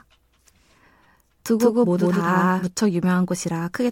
두 곳 모두 다 무척 유명한 곳이라 크게